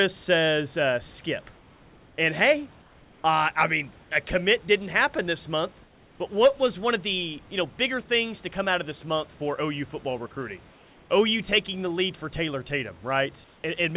says, uh, skip. And hey, uh, I mean, a commit didn't happen this month, but what was one of the you know bigger things to come out of this month for OU football recruiting? OU taking the lead for Taylor Tatum, right? And, and